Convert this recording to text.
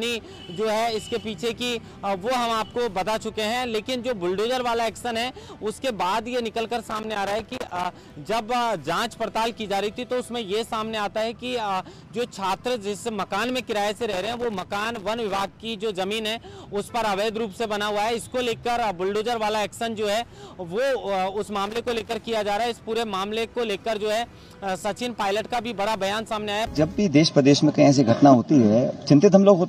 जो है इसके पीछे की आ, वो हम आपको बता चुके हैं हैं लेकिन जो बुलडोजर वाला एक्शन है उसके बाद ये निकल कर सामने आ रहा है कि जब जांच पड़ताल की जा रही थी तो उसमें ये सामने आता है कि जो छात्र जिस मकान में किराए से रह रहे हैं वो मकान वन विभाग की जो ज़मीन है उस पर अवैध रूप से बना हुआ है इसको लेकर बुलडोजर वाला एक्शन जो है वो उस मामले को लेकर किया जा रहा है इस पूरे मामले को लेकर जो है सचिन पायलट का भी बड़ा बयान सामने आया जब भी देश प्रदेश में कहीं ऐसी घटना होती है चिंतित हम लोग